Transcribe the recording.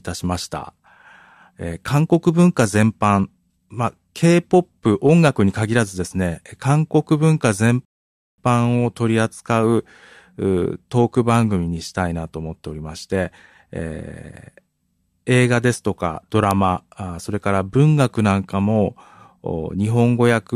たしました。韓国文化全般、まあ、K-POP 音楽に限らずですね、韓国文化全般を取り扱うトーク番組にしたいなと思っておりまして、えー、映画ですとかドラマ、それから文学なんかも、日本語訳